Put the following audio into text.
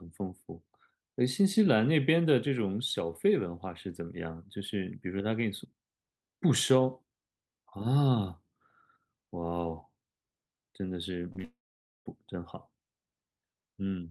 丰富。诶，新西兰那边的这种小费文化是怎么样？就是比如说他给你送，不收啊，哇哦，真的是民朴，真好。嗯